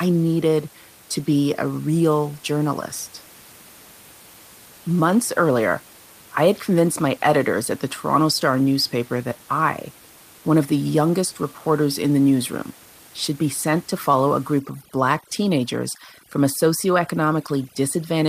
I needed to be a real journalist. Months earlier, I had convinced my editors at the Toronto Star newspaper that I, one of the youngest reporters in the newsroom, should be sent to follow a group of black teenagers from a socioeconomically disadvantaged